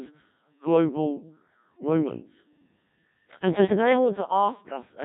global moment. And so today I want to ask us